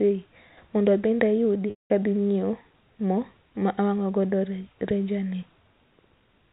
bei mondo abende ayudi adhi ng'iew mo ma awang'o godo reja ni.